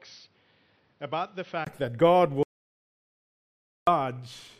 about the fact that God will judge